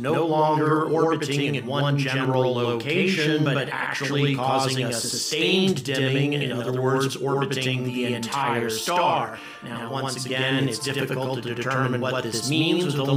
no longer orbiting in one general location, but actually causing a sustained dimming, in other words, orbiting the entire star. Now, once again, it's difficult to determine what this means with only